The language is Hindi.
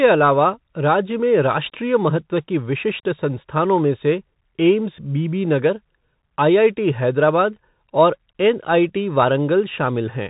अलावा, राज्य में राष्ट्रीय महत्व की विशिष्ट संस्थानों में एम्स बीबीनगर, आईआईटी हैदराबाद और एनआईटी वारंगल शामिल हैं।